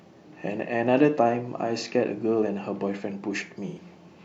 and another time I scared A girl and her boyfriend pushed me